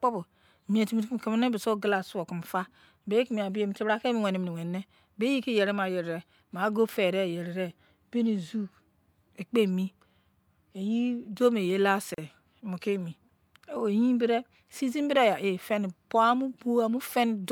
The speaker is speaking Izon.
mi miaki besiyi bei tamo kimifo bolu akpo so bekomegha bemi febrobi emo wenin mi gho weni nli beiyei yeri nua o yeride beni sio kpe emi yidiomu yilasei niokonemi yein bodei seitimi bodei ya e pou-aaw, buramu feni